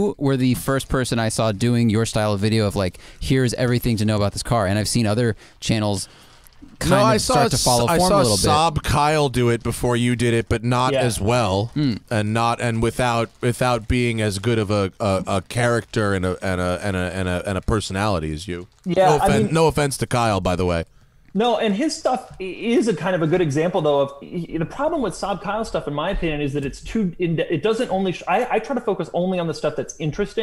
were the first person I saw doing your style of video of like, here's everything to know about this car. And I've seen other channels no, I saw to follow I saw Saab Kyle do it before you did it, but not yeah. as well, mm. and not and without without being as good of a, a, a character and a, and a and a and a and a, personality as you. Yeah, no, offen I mean, no offense to Kyle, by the way. No, and his stuff is a kind of a good example, though. Of the problem with Saab Kyle stuff, in my opinion, is that it's too. It doesn't only. I, I try to focus only on the stuff that's interesting,